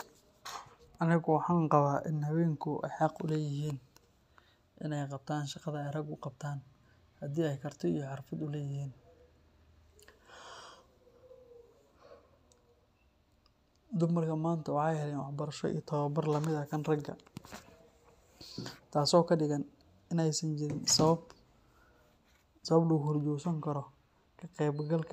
Anigu waxaan qabaa in haweenku ay xaq u leeyihiin inay qabtaan shaqada ay raggu qabtaan haddii ay karti iyo xirfad u leeyihiin. Dumarka maanta waxay heleen waxbarasho iyo tababar la mid ah kan ragga, taasoo ka dhigan in aysan jirin sabab lagu horjoogsan karo ka qeybgalka